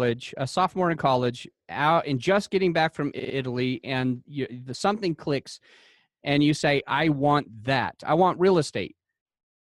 college, a sophomore in college, out and just getting back from Italy, and you, the, something clicks, and you say, "I want that. I want real estate."